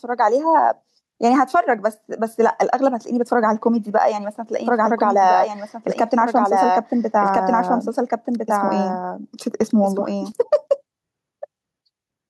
اتفرج عليها يعني هتفرج بس بس لا الاغلب هتلاقيني بتفرج على الكوميدي بقى يعني مثلا تلاقيني بتفرج على الكابتن عارفة مسلسل الكابتن بتاع اسمه ايه نسيت اسمه والله